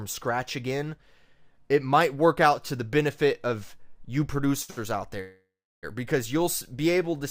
scratch again, it might work out to the benefit of you producers out there because you'll be able to